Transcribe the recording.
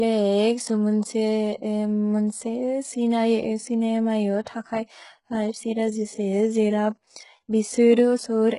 Alex मुन्से सिनय मयो थकैप् सिर जिसे जेर बिसुरु सुर्